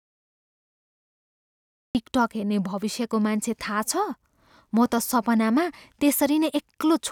TikTok हेर्ने भविष्यको मान्छे थाहा छ? म त सपनामा त्यसरी नै एक्लो